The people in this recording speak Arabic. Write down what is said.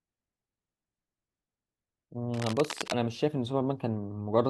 مم، بص انا مش شايف ان سوبرمان كان مجرد